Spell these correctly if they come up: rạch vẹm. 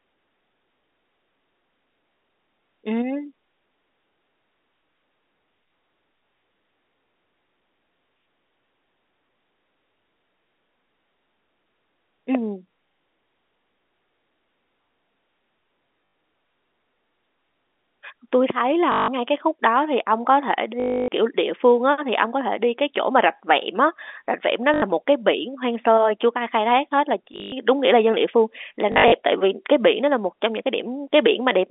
ừ ừ tôi thấy là ngay cái khúc đó thì ông có thể đi kiểu địa phương á thì ông có thể đi cái chỗ mà rạch vẹm á rạch vẹm nó là một cái biển hoang sơ chưa ai khai thác hết là chỉ đúng nghĩa là dân địa phương là nó đẹp tại vì cái biển nó là một trong những cái điểm cái biển mà đẹp